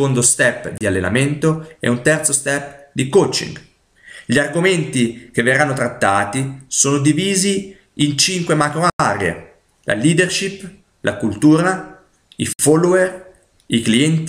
step di allenamento e un terzo step di coaching. Gli argomenti che verranno trattati sono divisi in cinque macro aree, la leadership, la cultura, i follower, i clienti